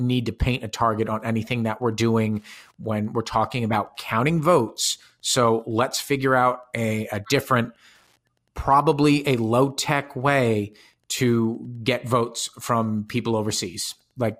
need to paint a target on anything that we're doing when we're talking about counting votes. So let's figure out a, a different, probably a low tech way to get votes from people overseas. Like